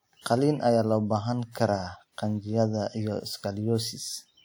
Qaliin ayaa loo baahan karaa qanjidhada iyo scoliosis.